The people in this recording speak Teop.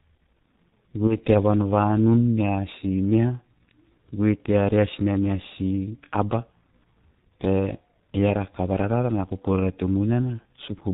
goe tea vanvanun to nea si meha, goe tea reas nea meha si aba te eara kavara rara na popo rara teo munana suku